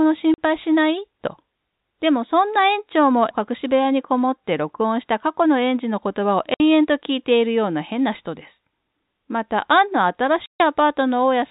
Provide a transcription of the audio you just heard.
の心配しないと。でもそんな園長も隠し部屋にこもって録音した過去の園児の言葉を延々と聞いているような変な人です。また、アンの新しアパートの大家